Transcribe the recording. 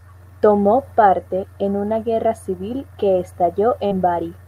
Tomó parte en una guerra civil que estalló en Bari.